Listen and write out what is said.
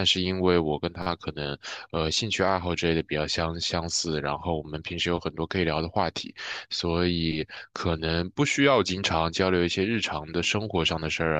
是因为我跟他可能呃兴趣爱好之类的比较相相似，然后我们平时有很多可以聊的话题。所以可能不需要经常交流一些日常的生活上的事儿